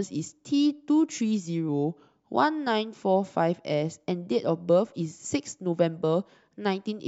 is T two three zero one nine four five S and date of birth is six November nineteen